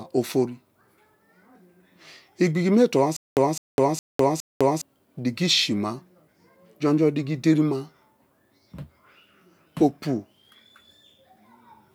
ofori. Igbigi me towasaki diki sima ju̱mo-ju̱mo di̱ki̱ ide̱ri̱ma opu,